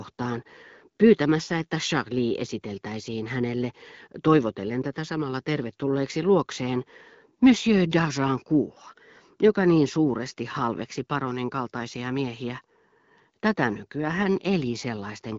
kohtaan, pyytämässä, että Charlie esiteltäisiin hänelle, toivotellen tätä samalla tervetulleeksi luokseen, Monsieur d'Argencourt, joka niin suuresti halveksi paronin kaltaisia miehiä. Tätä nykyään hän eli sellaisten